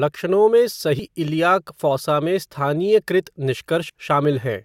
लक्षणों में सही इलियाक फ़ॉसा में स्थानीयकृत निष्कर्ष शामिल हैं।